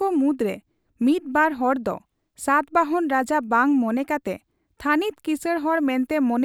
ᱠᱚ ᱢᱩᱫᱽᱨᱮ ᱢᱤᱫᱵᱟᱨ ᱦᱚᱲ ᱫᱚ ᱥᱟᱛᱵᱟᱦᱚᱱ ᱨᱟᱡᱟ ᱵᱟᱝ ᱢᱚᱱᱮ ᱠᱟᱛᱮ ᱛᱷᱟᱹᱱᱤᱛ ᱠᱤᱥᱟᱹᱬ ᱦᱚᱲ ᱢᱮᱱᱛᱮ ᱢᱚᱱᱮ